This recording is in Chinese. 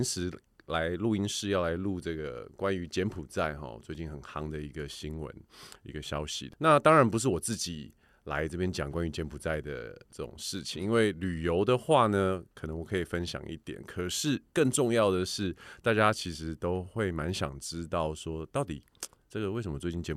时来录音室要来录这个关于柬埔寨哈最近很夯的一个新闻一个消息。那当然不是我自己。来这边讲关于柬埔寨的这种事情，因为旅游的话呢，可能我可以分享一点。可是更重要的是，大家其实都会蛮想知道，说到底这个为什么最近柬